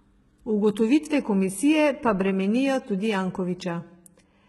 Ugotovitve komisije pa bremenijo tudi Jankovića.